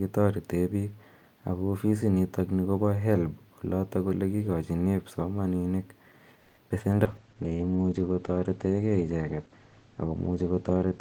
kitarete piik. Ako ofisinitani kopa HELB, yotok ole kikachine kipsomaninik pesendo ne imuchj kotarete gei icheget ako muchi kotaretegei